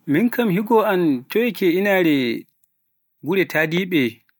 Min kam higo toye ke inaare gure tadiiɓe